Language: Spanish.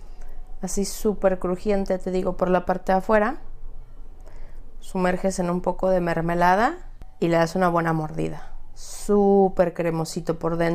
así súper crujiente, te digo, por la parte de afuera, sumerges en un poco de mermelada y le das una buena mordida. Súper cremosito por